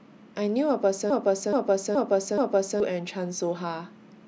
I knew A Person and Chan Soh Ha